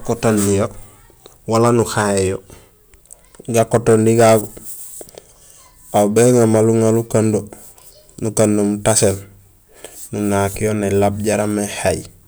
gakotondi yo wala nu hayéén yo gakotondi gagu aw béŋa maal uŋa ukando nukando mutaséén nunak yo nélaab jaraam éhay